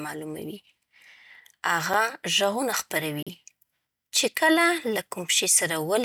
معلوموي: هغه ږغونه خپروي، چې کله له کوم شی سره